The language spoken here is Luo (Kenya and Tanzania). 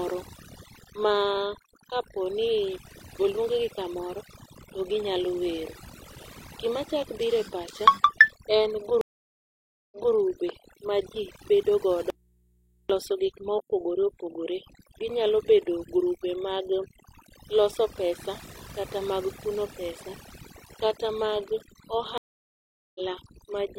moro ma kapo ni oluonggi kamoro, to ginyalo wero. Gima chak biro e pacha , en grube ma ji bedogodo loso gik ma opogoreopogore. Ginyalo bedo grube mag loso pesa, kata mag kuno pesa, kata mag ohala ma